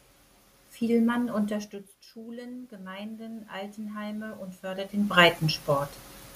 Fielmann unterstützt Schulen, Gemeinden, Altenheime und fördert den Breitensport.